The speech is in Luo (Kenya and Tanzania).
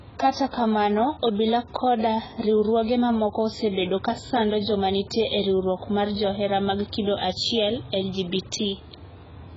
Kata kamano, obila koda riwruoge mamoko osebedo ka sando joma nitie e riwruok mar johera mag kido achiel LGBT.